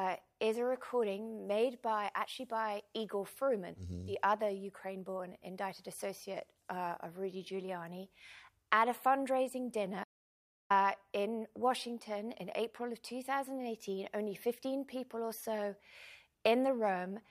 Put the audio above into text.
is a recording made by actually by Igor Fruman, mm -hmm. the other Ukraine-born indicted associate uh, of Rudy Giuliani, at a fundraising dinner uh, in Washington in April of 2018, only 15 people or so in the room,